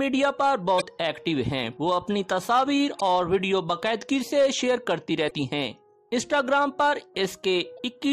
Media पर बहुत active हैं। वो अपनी तस्वीर और वीडियो बाकायदगी से शेयर करती रहती हैं इंस्टाग्राम पर इसके इक्कीस